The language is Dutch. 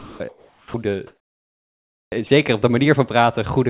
eh, goede. Eh, zeker op de manier van praten, goede